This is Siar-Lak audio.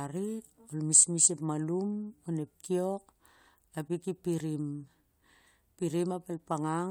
del mis mis ep malum on ep kio ap i ki pirim ap el pangag